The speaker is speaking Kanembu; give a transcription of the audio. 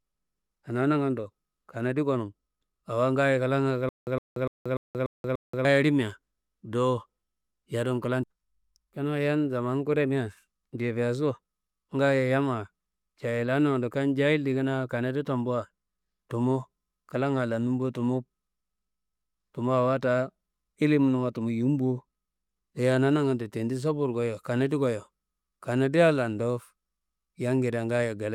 anaa nangando awa ngaayo klanga ngaayo limia do yadun klan. Kanaa yan zaman kurembea, debeaso ngaayo yamma jahillaá nangando, kam jahil di kanaa kanedu tambua tumu klanga lanņum bo, tumu awa daa ilimnuma yim bo, dayi anaa nangando tendi sabur ngoyo kanadi ngoyo, kanadia lan do yangedea ngaayo